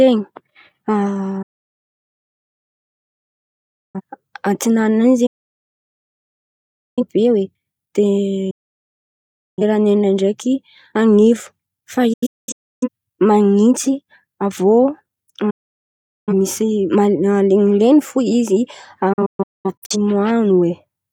zen̈y antin̈ana any be oe dia mediteranien ndraiky an̈ivo. Fa izy zen̈y man̈intsy avy iô misy ma- mahalen̈ilen̈y fo izy antsimo an̈y oe.